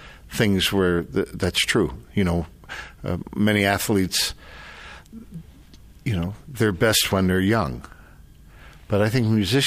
things where th- that's true. You know, uh, many athletes, you know, they're best when they're young, but I think musicians